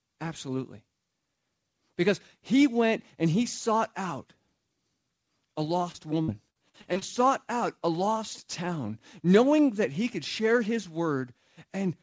Absolutely. Because he went and he sought out a lost woman and sought out a lost town, knowing that he could share his word, and